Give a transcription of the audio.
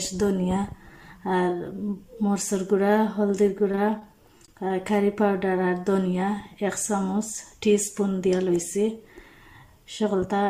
ধনিয়া আর মরচুর গুঁড়া হলদির গুঁড়া আর কারি পাউডার আর ধনিয়া এক চামচ টি স্পুন দিয়া লইছি সকলটা